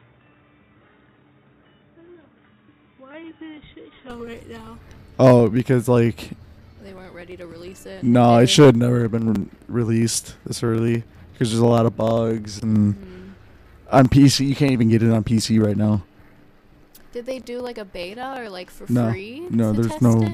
Why is it a shit show right now? Oh, because like they weren't ready to release it. No, it should never have been re- released this early because there's a lot of bugs and mm. on PC you can't even get it on PC right now. Did they do like a beta or like for no. free? No, there's no it?